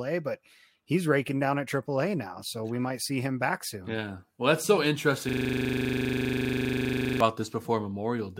but he's raking down at AAA now, so we might see him back soon. Yeah. Well, that's so interesting about this before Memorial